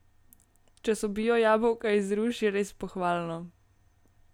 Če so bio jabolka iz Ruš, je res pohvalno.